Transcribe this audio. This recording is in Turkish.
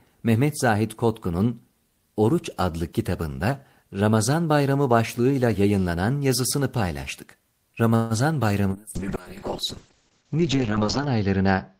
Mehmet Zahit Kotku'nun Oruç adlı kitabında Ramazan Bayramı başlığıyla yayınlanan yazısını paylaştık. Ramazan bayramınız mübarek olsun. Nice Ramazan aylarına